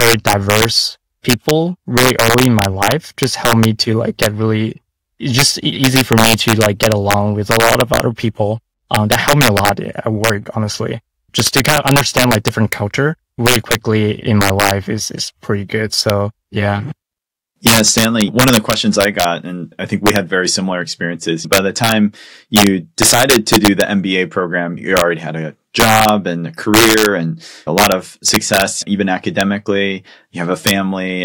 very diverse people really early in my life just helped me to like get really just easy for me to like get along with a lot of other people. Um, that helped me a lot eh, at work, honestly. Just to kind of understand like different culture really quickly in my life is is pretty good. So yeah. Yeah, Stanley, one of the questions I got, and I think we had very similar experiences. By the time you decided to do the MBA program, you already had a job and career and a lot of success even academically you have a family